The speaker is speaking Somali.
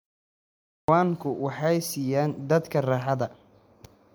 Xayawaanku waxay siiyaan dadka raaxada.